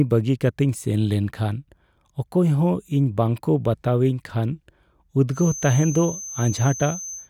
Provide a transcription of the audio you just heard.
ᱵᱟᱹᱜᱤ ᱠᱟᱛᱮᱧ ᱥᱮᱱ ᱞᱮᱱ ᱠᱷᱟᱱ ᱚᱠᱚᱭ ᱦᱚᱸ ᱤᱧ ᱵᱟᱝᱠᱚ ᱵᱟᱛᱟᱣᱤᱧ ᱠᱷᱟᱱ ᱩᱫᱜᱟᱹᱣ ᱛᱟᱦᱮᱱ ᱫᱚ ᱟᱡᱷᱟᱴᱟ